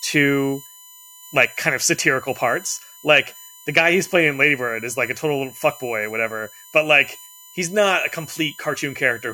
to like kind of satirical parts. Like the guy he's playing in Ladybird is like a total fuckboy or whatever, but like he's not a complete cartoon character